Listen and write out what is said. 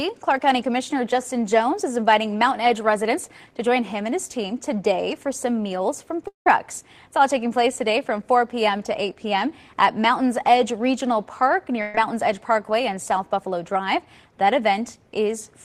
Clark County Commissioner Justin Jones is inviting Mountain Edge residents to join him and his team today for some meals from food trucks. It's all taking place today from 4 p.m. to 8 p.m. at Mountain's Edge Regional Park near Mountain's Edge Parkway and South Buffalo Drive. That event is